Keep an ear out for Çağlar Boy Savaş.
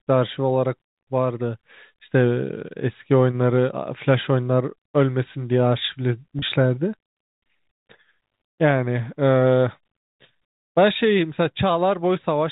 arşiv olarak vardı. İşte e, eski oyunları a- Flash oyunlar ölmesin diye arşivlemişlerdi. Yani e, ben şey mesela Çağlar Boy Savaş